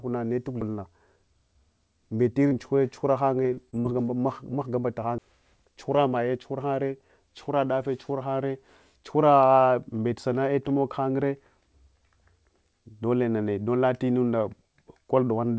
nuweta guthunta tudughulna mbet irin chuhure chuhurhangye mahga mbachanye, suhure mayere tsukura mbel-sana’e moghanre dolenane dunlatinun da kol dughuwange